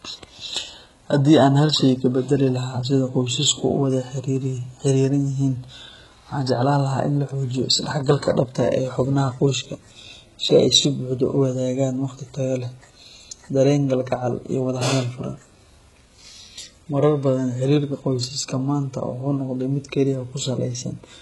Haddii aan hal shay ka beddeli lahaa sida qoysaska u wada xiriran yihiin, waxaan jeclaan lahaa in la xoojiyo isdhexgalka dhabta ah ee xubnaha qoyska, si ay si buuxda u wadaagaan waqti tayo leh, dareen kalgacal, iyo wada hadal furan. Marar badan, xiriirka qoysaska maanta wuxuu noqday mid kaliya ku saleysan